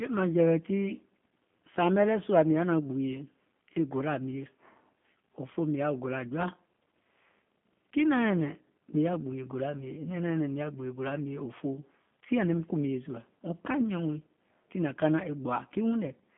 Ɓìèmȧŋjɛ̀wɛ̀ tii, sȧȧmɛ lɛɛ̀ sùȧ mìŋ yaȧ naȧŋ gbùùyè e golà mie, òfoo mìŋ yaȧ wo golȧ jɔa, kiìŋ naŋ nyɛ̀nɛ̀ŋ mìŋ yaȧ gbùùyè golȧ mie, mìŋ yaȧ gbùùyè golȧ mie òfoo tiŋ ȧŋ naim kùmìè sùà, wɔŋ kaìŋ miɔ̀ŋ wiiŋ, tiŋ naŋ kanaŋ e gbòȧ kii wɔŋ nɛ̀,